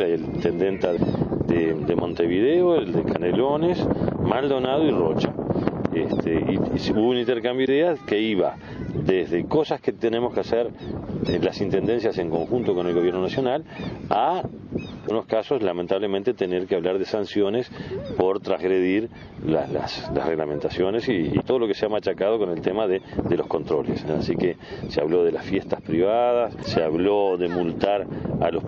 la intendenta de Montevideo, el de Canelones, Maldonado y Rocha. Este, y, hubo un intercambio ideas que iba desde cosas que tenemos que hacer las intendencias en conjunto con el gobierno nacional a algunos casos lamentablemente tener que hablar de sanciones por transgredir las, reglamentaciones y, todo lo que se ha machacado con el tema de, de los controles así que se habló de las fiestas privadas se habló de multar a los